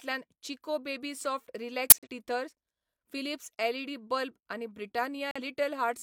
Chico baby soft relax teethers, Philips LED bulb आनी Britannia little hearts